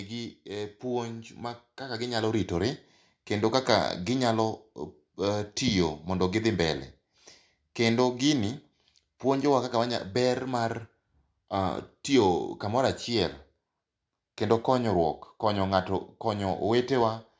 omigi puonj kaka ginyalo ritore kendo kaka ginyalo tiyo mondo gidhi mbele. Kendo gini puonjowa ber mar kaka tiyo kamoro achiel kendo konyruok, konyo ngato konyo owetewa